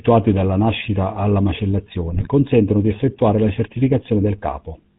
effettuati dalla nascita alla macellazione, consentono di effettuare la certificazione del capo.